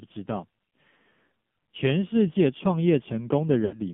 不知道，全世界创业成功的人里